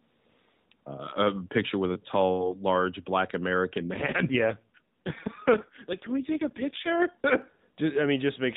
uh, a picture with a tall, large Black American man. Yeah. like, can we take a picture? just, I mean, just make